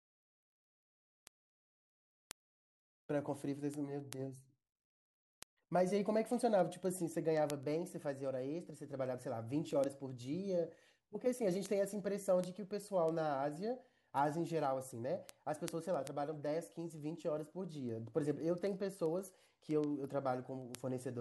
Pra conferir, fazer isso, meu Deus. Mas e aí, como é que funcionava? Tipo assim, você ganhava bem, você fazia hora extra, você trabalhava, sei lá, 20 horas por dia? Porque assim, a gente tem essa impressão de que o pessoal na Ásia, Ásia em geral, assim, né? As pessoas, sei lá, trabalham 10 15 20 horas por dia. Por exemplo, eu tenho pessoas que eu, eu trabalho com fornecedores